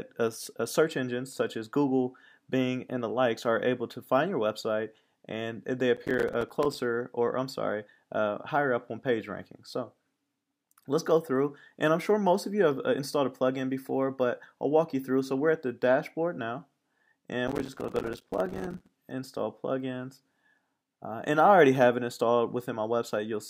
a, a search engines such as Google, Bing, and the likes are able to find your website and they appear uh, closer, or I'm sorry, uh, higher up on page ranking. So. Let's go through, and I'm sure most of you have uh, installed a plugin before, but I'll walk you through. So we're at the dashboard now, and we're just going to go to this plugin, install plugins, uh, and I already have it installed within my website. You'll